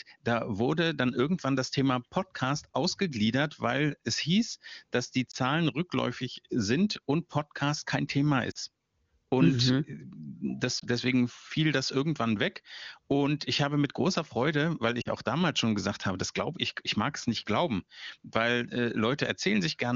da wurde dann irgendwann das Thema Podcast ausgegliedert, weil es hieß, dass die Zahlen rückläufig sind und Podcast kein Thema ist. Und mhm. Äh, das, deswegen fiel das irgendwann weg. Und ich habe mit großer Freude, weil ich auch damals schon gesagt habe, das glaube ich, ich mag es nicht glauben, weil äh, Leute erzählen sich gerne